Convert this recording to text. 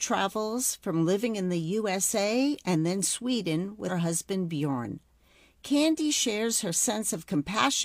travels, from living in the USA and then Sweden with her husband Bjorn. Candy shares her sense of compassion,